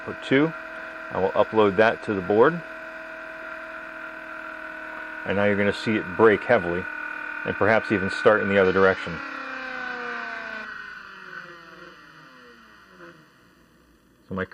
2. I will upload that to the board and now you're going to see it brake heavily and perhaps even start in the other direction. So my